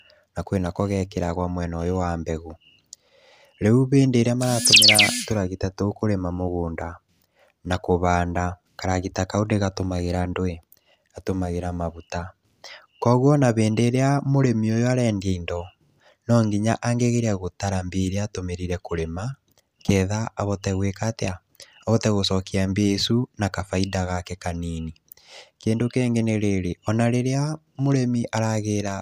na kwĩnako gekĩragwo mwena ũyũ wa mbegũ. Rĩũ hĩndĩ ĩrĩa maratũmĩra tũragita tũu kũrĩma mũgũnda na kũhanda karagita kau gatũmagĩra ndwĩ? Gatũmagĩra maguta, koguo ona hĩndĩ ĩrĩa mũrĩmi ũyũ arendia indo nonginya angĩgeria gũtara irio iria atũmĩrire kũrĩma nĩgetha ahote gwĩkatĩa? ahote gũcokia mbia icu na baida yake kanini. Kĩndũ kĩngĩ nĩ rĩrĩ, ona rĩrĩa mũrĩmi aragĩra